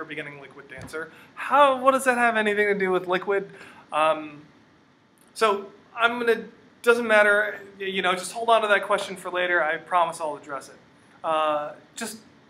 a beginning liquid dancer, how, what does that have anything to do with liquid? Um, so I'm going to doesn't matter, you know, just hold on to that question for later. I promise I'll address it. Uh, just